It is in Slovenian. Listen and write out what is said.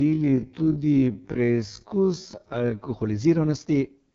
tudi preizkus alkoholiziranosti, ki pa ga je odklonil.